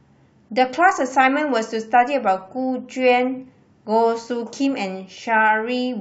the class assignment was to study about Gu Juan Goh Soo Khim and Sha'ari